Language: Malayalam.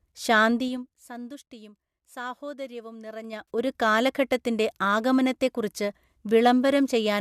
ശാന്തിയും സന്തുഷ്ടിയും സാഹോദര്യവും നിറഞ്ഞ ഒരു കാഘഘട്ടത്തിന്റെ ആഗമനത്തെക്കുറിച്ച് വിളംബരം ചെയ്യാനുള്ള